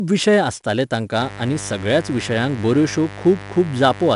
विशय आसताले तांकां आनी सगळ्याच विशयांक बऱ्योश्यो खूब खूब जापो